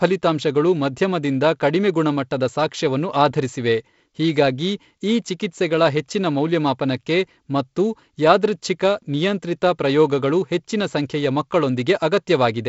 ಫಲಿತಾಂಶಗಳು ಮಧ್ಯಮದಿಂದ ಕಡಿಮೆ ಗುಣಮಟ್ಟದ ಸಾಕ್ಷ್ಯವನ್ನು ಆಧರಿಸಿವೆ, ಹೀಗಾಗಿ ಈ ಚಿಕಿತ್ಸೆಗಳ ಹೆಚ್ಚಿನ ಮೌಲ್ಯಮಾಪನಕ್ಕೆ ಮತ್ತೂ ಯಾದೃಚ್ಛಿಕ ,ನಿಯಂತ್ರಿತ ಪ್ರಯೋಗಗಳು ಹೆಚ್ಚಿನ ಸಂಖ್ಯೆಯ ಮಕ್ಕಳೊಂದಿಗೆ ಅಗತ್ಯವಾಗಿದೆ.